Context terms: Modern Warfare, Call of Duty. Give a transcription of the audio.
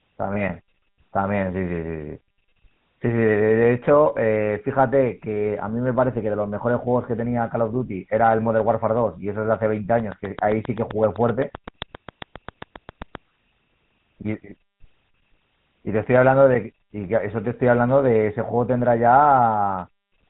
también, también, sí, sí, sí, sí. Sí, sí, de, de hecho, eh, fíjate que a mí me parece que de los mejores juegos que tenía Call of Duty era el Modern Warfare dos y eso es de hace 20 años, que ahí sí que jugué fuerte, y, y te estoy hablando de, y que eso te estoy hablando de ese juego tendrá ya